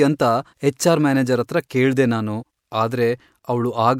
ಅಂತ HR. Manager ಹತ್ರ ಕೇಳ್ದೆ ನಾನು, ಆದ್ರೆ ಅವ್ಳು